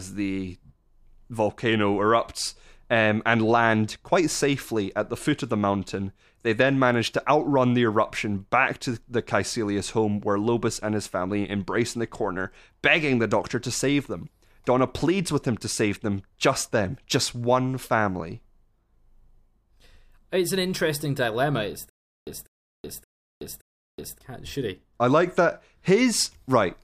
the volcano erupts um, and land quite safely at the foot of the mountain. They then manage to outrun the eruption back to the Caecilius home, where Lobus and his family embrace in the corner, begging the Doctor to save them. Donna pleads with him to save them, just them, just one family. It's an interesting dilemma. It's the can't should he? I like that his right.